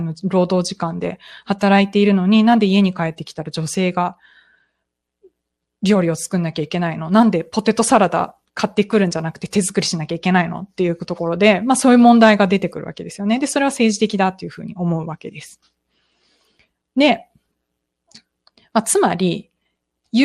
の労働時間で働いているのになんで家に帰ってきたら女性が料理を作んなきゃいけないのなんでポテトサラダ買ってくるんじゃなくて手作りしなきゃいけないのっていうところで、まあそういう問題が出てくるわけですよね。で、それは政治的だっていうふうに思うわけです。で、まあ、つまり、夕